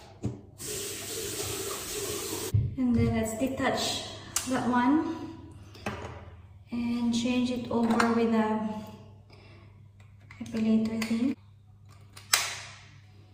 detach that one and change it over with a epilator thing